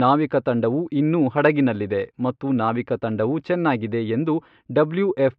ನಾವಿಕ ತಂಡವು ಇನ್ನೂ ಹಡಗಿನಲ್ಲಿದೆ ಮತ್ತು ನಾವಿಕ ತಂಡವು ,ಚೆನ್ನಾಗಿದೆ, ಎಂದು ಡಬ್ಲ್ಯೂ ಎಫ್